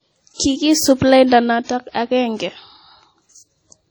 Kigisup lainda noto agenge